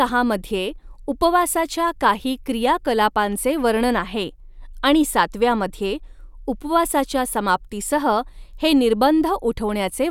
सहामध्ये उपवासाच्या काही क्रियाकलापांचे वर्णन आहे आणि सातव्यामध्ये उपवासाच्या समाप्तीसह हे निर्बंध उठवण्याचे